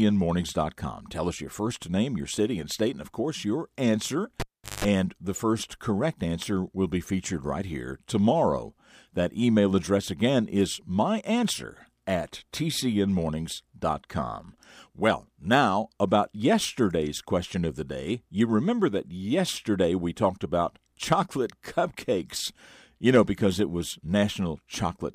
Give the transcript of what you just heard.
tcnmornings.com. Tell us your first name, your city and state, and of course, your answer. And the first correct answer will be featured right here tomorrow. That email address again is myanswer at tcnmornings.com. Well, now about yesterday's question of the day. You remember that yesterday we talked about chocolate cupcakes you know, because it was National Chocolate